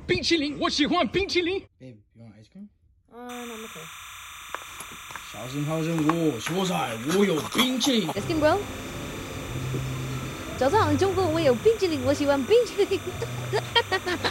冰淇淋，我喜欢冰淇淋。Babe, you 哎，冰 cream。嗯，I'm okay。小心好，中国！说在我有冰淇淋，ice cream bro。早上好，中国！我有冰淇淋，我喜欢冰淇淋。哈哈